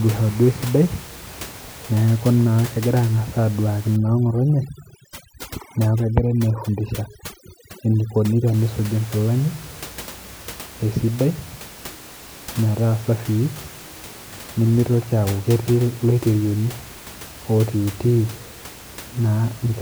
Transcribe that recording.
aisujisho esidai neeku naa kegira aangas adwaki noongotonye neeku kegirae angas aifundisha enikoni tenisuji nkilani esidai metaa safi nimitoki aaku ketii loiterioni otiiti